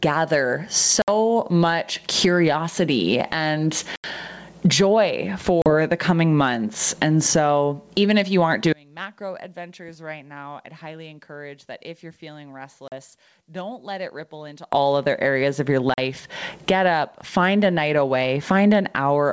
gather so much curiosity and joy for the coming months. And so, even if you aren't doing macro adventures right now, I'd highly encourage that if you're feeling restless, don't let it ripple into all other areas of your life. Get up, find a night away, find an hour